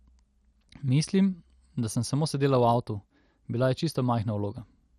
Mislim, da sem samo sedela v avtu, bila je čisto majhna vloga.